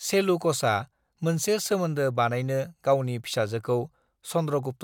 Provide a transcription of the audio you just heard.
सेलूक'सआ मोनसे सोमोन्दो बानायनो गावनि फिसाजोखौ चंद्रगुप्तजों